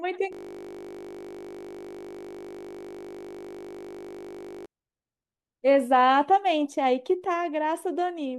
muito Exatamente, aí que tá a graça do anime.